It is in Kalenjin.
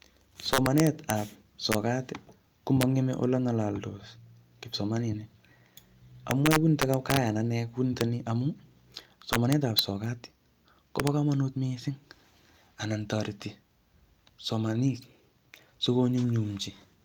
Somanet ap sokat ko mang'eme ole ng'alaldos kipsomaninik. Amwae kou nitok, kayan ane kou nitani amu somanet ap sokat ko pa kamanut missing' anan tareti somaniik asikonyumnyumchi